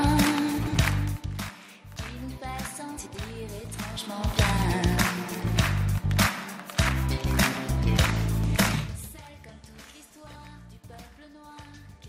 qui nous fait sentir étrangement bien. Celle comme toute l'histoire du peuple noir qui